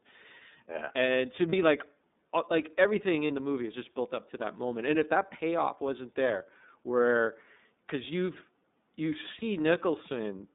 Yeah. And to me, like uh, like everything in the movie is just built up to that moment. And if that payoff wasn't there, where because you've you see Nicholson